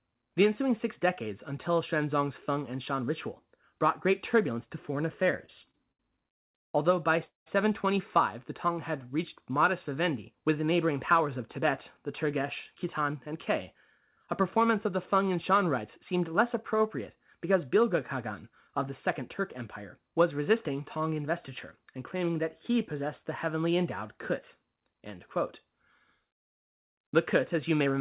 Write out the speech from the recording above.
The ensuing six decades until Xuanzong's Feng and Shan ritual brought great turbulence to foreign affairs. Although by 725 the Tang had reached modus vivendi with the neighboring powers of Tibet, the Turgesh, Khitan, and Kei, a performance of the Feng and Shan rites seemed less appropriate because Bilge Kagan of the Second Turk Empire was resisting Tang investiture and claiming that he possessed the heavenly endowed Kut. The Kut, as you may